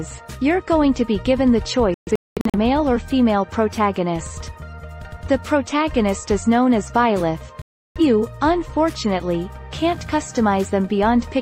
you're going to be given the choice between a male or female protagonist. The protagonist is known as Byleth, you, unfortunately, can't customize them beyond